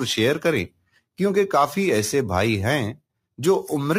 share کریں کیونکہ کافی ایسے بھائی ہیں جو عمریں